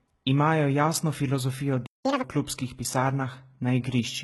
Imajo jasno filozofijo dela v klubskih pisarnah, na igriščih.